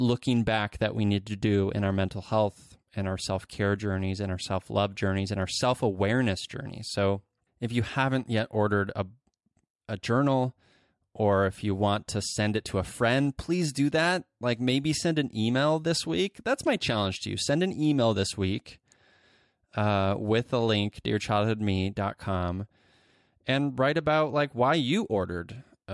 looking back that we need to do in our mental health and our self care journeys and our self love journeys and our self awareness journeys. So if you haven't yet ordered a, a journal, or if you want to send it to a friend, please do that. Like maybe send an email this week. That's my challenge to you. Send an email this week uh, with a link, dearchildhoodme.com, and write about like why you ordered